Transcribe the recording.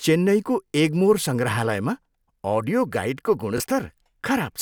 चेन्नईको एगमोर सङ्ग्रहालयमा अडियो गाइडको गुणस्तर खराब